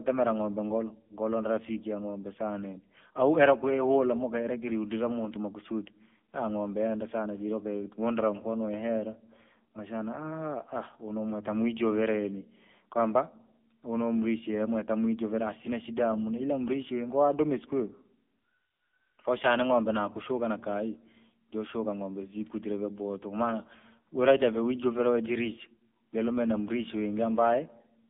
temera ng’ombe ngolo, ngolo nirafiti ya ng’ombe sana yani, au era kuuhula maaktwire kera iyundi namuntu makusudi, ng’ombe yenda sana jire kwenye iyundera nkono iihera, ukashana uno onomuita mwijuvire yeni, kwamba! Huno nomirishi yemwitamuijuvira asina shida amuna ila murishi yengo adomie siku hiyo. faaushana ng’ombe nakushuka nakayi, jeushuka ng’ombe siikutire vyaboha tuku maana, nojairire ujirishe, jelumena na murishi wingi ambaye,